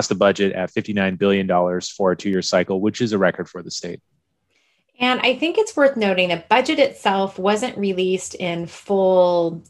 a budget at $59 billion for a two year cycle, which is a record for the state. And I think it's worth noting that budget itself wasn't released in full